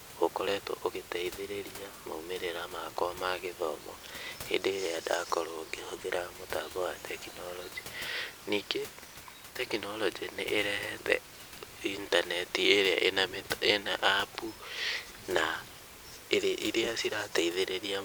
ũkoretwo ũgĩteithĩrĩria maumĩrĩra makwa ma gĩthomo, hĩndĩ ĩrĩa ndakorwo ngĩhũthĩra mũtambo wa tekinorojĩ , ningĩ tekinorojĩ nĩ ĩrehete inatenti ĩrĩa ĩna apu, na iria cirateithĩrĩria